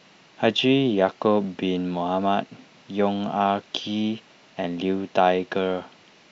Haji Ya'Acob Bin Mohamed Yong Ah Kee and Liu Thai Ker